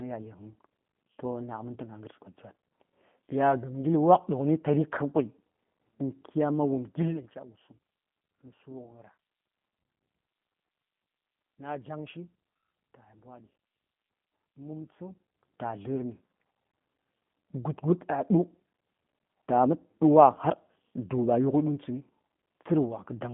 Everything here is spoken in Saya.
həŋ toh wo naghəmən tə gna ghərwon gna djwan ya gəm ngil wakɗughəni tari kawai uhn kya man wum ngili ɗaŋ ca man wusuŋ nə ghən sughən ra: na: jaŋshi ta mbwaɗi mumtsə ta dlərni, gud gud ɗu taman ɗu wa har du:b a yukghəi ɗuni tsəni tsərwa kə